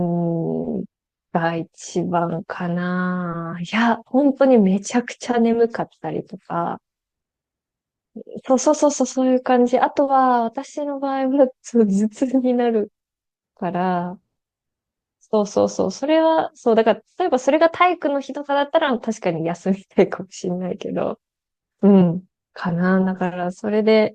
ーん、が一番かな。いや、本当にめちゃくちゃ眠かったりとか。そうそうそうそう、そういう感じ。あとは、私の場合は、そう頭痛になるから、そうそうそう、それは、そう、だから、例えばそれが体育の日とかだったら、確かに休みたいかもしれないけど、うん、かな。だから、それで、